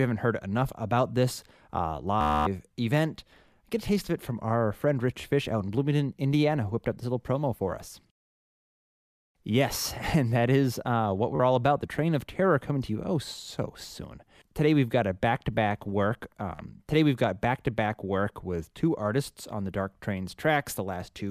haven't heard enough about this uh, live event, get a taste of it from our friend Rich Fish out in Bloomington, Indiana, who whipped up this little promo for us. Yes, and that is uh, what we're all about. The Train of Terror coming to you oh so soon. Today we've got a back to back work. Um, today we've got back to back work with two artists on the Dark Train's tracks. The last two